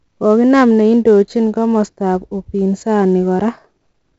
Koginam nendojin komostoab upinzani korak.